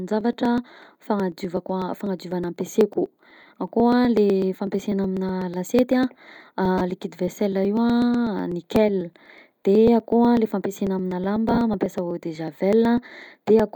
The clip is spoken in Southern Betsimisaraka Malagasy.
ranonjavatra fagnadiovako fagnadiovana ampiasaiko, akao a le fampiasaina aminà lasiety a, liquide vaisselle io a nickel, de ao koa le fampiasaina aminà lamba, mampiasa eau de javel a, de ao